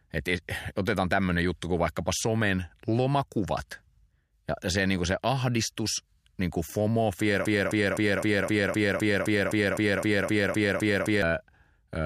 Et otetaan tämmöinen juttu kuin vaikkapa somen lomakuvat. Ja se, niin kuin se ahdistus, niin kuin FOMO, fear ö,